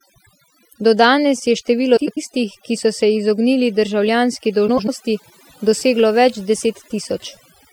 Do danes je število tistih, ki so se izognili državljanski dolžnosti, doseglo več deset tisoč.